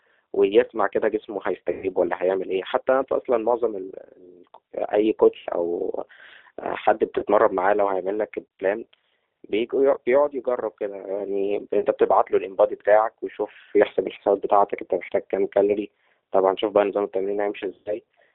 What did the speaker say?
ويسمع كده جسمه هيستجيب ولا هيعمل ايه حتى انت اصلا معظم ال... ال... اي كوتش او حد بتتمرن معاه لو هيعمل لك بلان بيك- بيقعد يجرب كده يعني انت بتبعت له الانبادي بتاعك ويشوف يحسب الحسابات بتاعتك انت محتاج كام كالوري طبعا شوف بقى نظام التمرين هيمشي ازاي